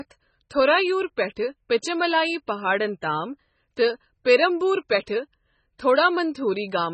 وَتھ تھورائیور پیٹھٕ پچیملائی پہاڑَن تام، تہٕ پیرمبور پیٹھٕ تھونڈامنتھوری گامَس